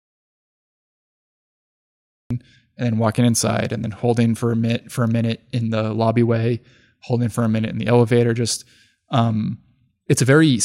building, in, and then walking inside, and then holding for a minute for a minute in the lobby way, holding for a minute in the elevator. Just um, it's a very